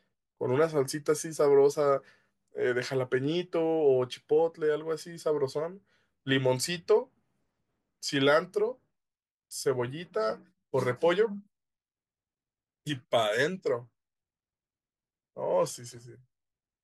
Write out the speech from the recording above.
con una salsita así sabrosa eh, de jalapeñito o chipotle, algo así sabrosón, limoncito, cilantro, cebollita o repollo y pa' adentro. Oh, sí, sí, sí.